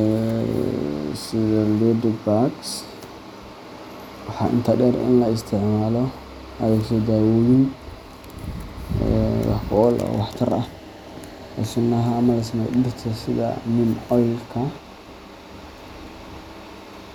intaa dheer in la adeegsado daawooyin dabiici ah ama sunaha laga sameeyo dhirta sida neem